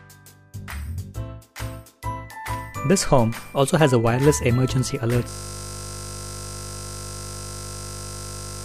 This home also has a wireless emergency alert